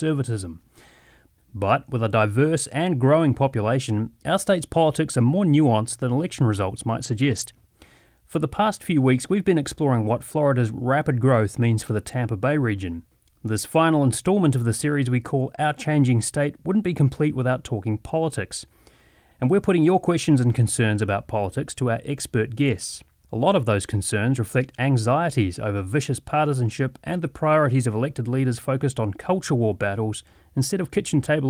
conservatism. But with a diverse and growing population, our state's politics are more nuanced than election results might suggest. For the past few weeks, we've been exploring what Florida's rapid growth means for the Tampa Bay region. This final installment of the series we call Our Changing State wouldn't be complete without talking politics. And we're putting your questions and concerns about politics to our expert guests. A lot of those concerns reflect anxieties over vicious partisanship and the priorities of elected leaders focused on culture war battles instead of kitchen table